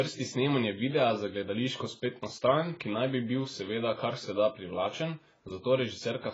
vrsti snemanje videa za gledališko spletno stran, ki naj bi bil seveda kar se da privlačen, zato režiserka